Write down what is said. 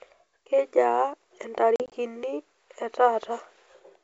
kejaa itarikini e taata